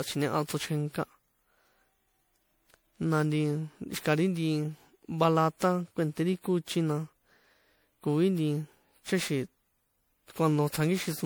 chji̱ñeha tsochjenka, na nti xi̱ka̱ ri nti balata kuènṭé ri kochi na koi nti ticháxi̱n, cuando tsjankixin